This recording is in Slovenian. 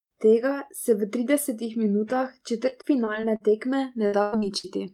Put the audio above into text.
Tega se v tridesetih minutah četrtfinalne tekme ne da uničiti.